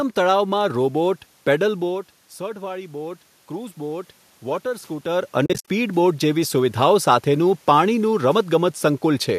તળાવમાં robot, pedal boat, સઢવાળી boat, cruise boat, water scooter અને સ્પીડ બોટ જેવી સુવિધાઓ સાથેનું પાણીનું રમતગમત સંકુલ છે.